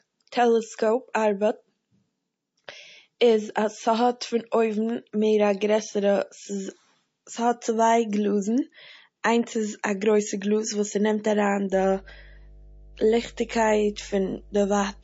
טעלעסקאופ ארבעט איז אז ס'האט פון אויבן מער א גרעסערע ס'איז- ס'האט צוויי גלאזן איינס איז א גרויסע גלאז וואס ס'נעמט אריין די ליכטיגקייט פון די